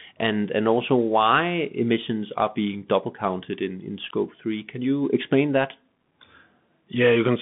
and and also why emissions are being double counted in in scope 3 can you explain that yeah you can